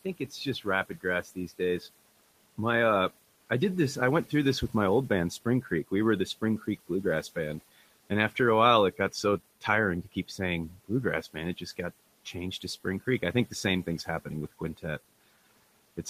think it's just Rapid Grass these days. My uh, I did this. I went through this with my old band, Spring Creek. We were the Spring Creek Bluegrass Band, and after a while, it got so tiring to keep saying Bluegrass Band. It just got changed to Spring Creek. I think the same thing's happening with quintet. It's